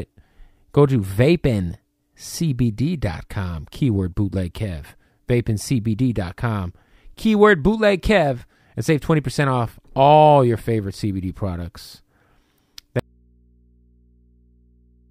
it, go to vapincbd.com. Keyword bootleg kev. vapincbd.com. Keyword bootleg kev and save 20% off all your favorite CBD products. They